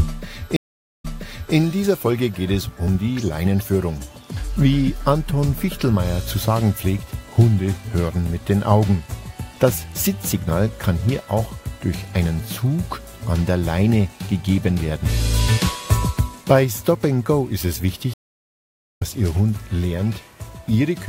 In dieser Folge geht es um die Leinenführung. Wie Anton Fichtelmeier zu sagen pflegt, Hunde hören mit den Augen. Das Sitzsignal kann hier auch durch einen Zug an der Leine gegeben werden. Bei Stop and Go ist es wichtig, dass Ihr Hund lernt, Ihre